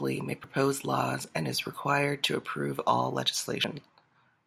may propose laws and is required to approve all legislation.